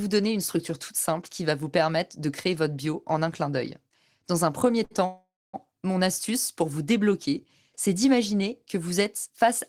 vous donner une structure toute simple qui va vous permettre de créer votre bio en un clin d'œil. Dans un premier temps, mon astuce pour vous débloquer, c'est d'imaginer que vous êtes face